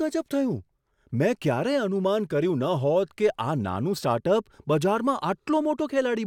ગઝબ થયું! મેં ક્યારેય અનુમાન કર્યું ન હોત કે આ નાનું સ્ટાર્ટઅપ બજારમાં આટલો મોટો ખેલાડી